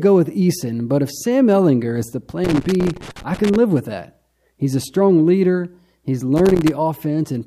go with Eason, but if Sam Ehlinger is the plan B, I can live with that. He's a strong leader, he's learning the offense and